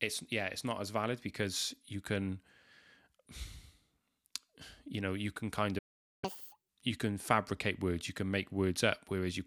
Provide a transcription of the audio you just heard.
it's yeah, it's not as valid because you can you know, you can kind of you can fabricate words, you can make words up, whereas you